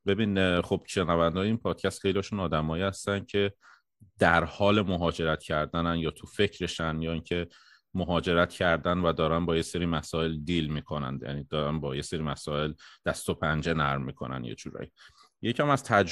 ببین خب شنوندهای این پادکست خیلیشون آدمایی هستن که در حال مهاجرت کردنن یا تو فکرشن یا اینکه مهاجرت کردن و دارن با یه سری مسائل دیل میکنن یعنی دارن با یه سری مسائل دست و پنجه نرم میکنن یه جورایی یکم از